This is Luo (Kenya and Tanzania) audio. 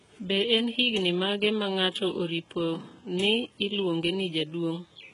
be en higni mage ma ng'ato oripo nii iluonge ni jaduong?